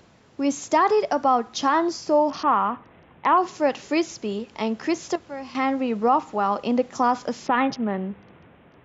we studied about Chan Soh Ha Alfred Frisby and Christopher Henry Rothwell in the class assignment